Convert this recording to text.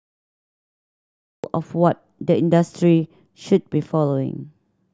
starting of what the industry should be following